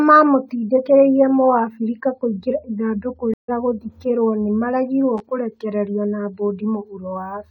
mamũtindĩkĩrĩirĩe mũabirika kũingĩra ithandũkũrĩa gũthĩkĩrwo nĩ maregirwo kũrekererio na mbũndi mũhuro wa